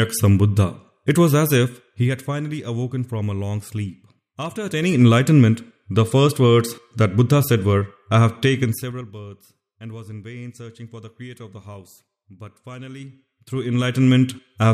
Sambuddha. It was as if he had finally awoken from a long sleep. After attaining enlightenment, the first words that Buddha said were, I have taken several births and was in vain searching for the creator of the house. But finally, through enlightenment, I have